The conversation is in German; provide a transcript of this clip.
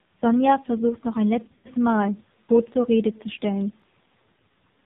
Sonia versucht noch ein letztes Mal, Bo zur Rede zu stellen.